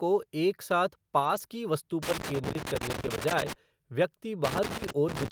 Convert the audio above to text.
को एक साथ पास की वस्तु पर केंद्रित करने के बजाय, व्यक्ति बाहर की ओर विचलित